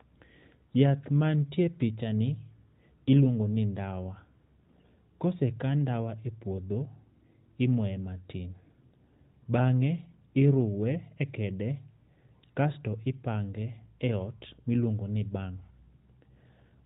Yath mantie e picha ni iluongo ni ndawa. Kose kan ndawa e puodho imoye matin. Bang'e iruwe e kede kasto ipange e ot miluongo ni ban.